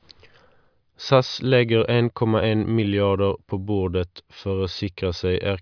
SAS legger 1,1 milliarder på bordet for å sikre seg